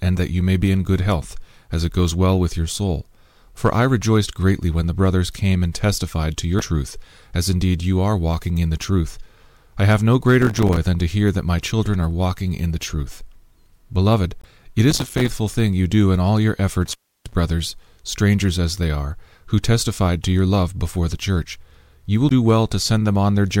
and that you may be in good health, as it goes well with your soul. For I rejoiced greatly when the brothers came and testified to your truth, as indeed you are walking in the truth. I have no greater joy than to hear that my children are walking in the truth. Beloved, it is a faithful thing you do in all your efforts brothers, strangers as they are, who testified to your love before the church. You will do well to send them on their